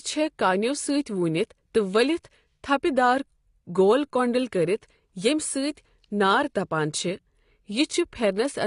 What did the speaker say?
چھےٚ کانؠو سٟتؠ ووٗنِتھ تہٕ ؤلِتھ تَھپِہ دار گول کۄنٛڈَل کٔرِتھ ییمۍ سٟتؠ نار تَپان چھےٚ یہِ چھ پھؠرنَس